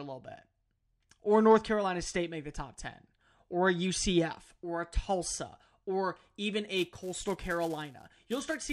a little bit. Or North Carolina State make the top 10, or a UCF, or a Tulsa, or even a Coastal Carolina. You'll start